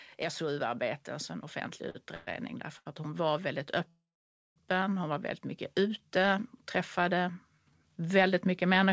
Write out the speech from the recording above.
SOU-arbete, alltså en offentlig utredning, därför att hon var väldigt öppen, hon var väldigt mycket ute, träffade väldigt mycket människor och grupperingar.